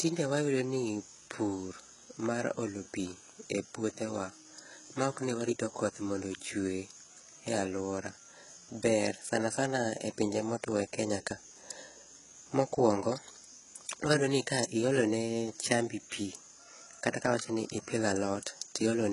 Tinde wayudo ni pur mar olo pii e puothewa ma ok ni warito koth mondo ochue e aluora ber sana sana e pinje motuo e kenya ka. Mokuongo, wayudo ni ka iolo ne chambi pii, kata ka awacho ni ipidho alot tiolo